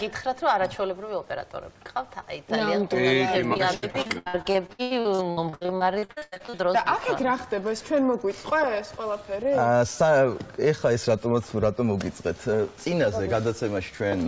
გითხრათ, რომ არაჩვეულებრივი ოპერატორები გყავთ აი ძალიან დიდი კარგები, მომღემარი და საერთოდ დროს. და აქეთ რა ხდება? ეს ჩვენ მოგვიწყვეს ყველაფერი? აა ეხლა ეს რატომაც რატომ მოგიწყეთ? წინაზე გადაცემაში ჩვენ